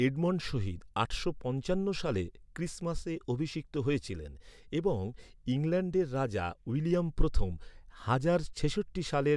Edmund শহীদ আটশো পঞ্চান্ন সালে ক্রিসমাসে অভিষিক্ত হয়েছিলেন এবং ইংল্যান্ডের রাজা উইলিয়াম প্রথম এক হাজার ছেষট্টি সালের